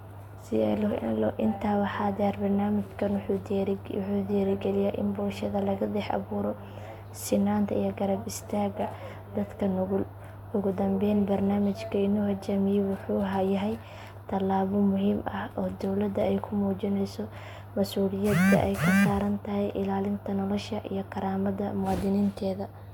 Intaa waxaa dheer barnaamijkan wuxuu dhiirrigeliyaa in bulshada laga dhex abuuro sinnaanta iyo garab istaagga dadka nugul. Ugu dambayn barnaamijka Inua Jamii wuxuu yahay tallaabo muhiim ah oo dowladda ay ku muujineyso mas'uuliyadda ay ka saaran tahay ilaalinta nolosha iyo karaamada muwaadiniinteeda.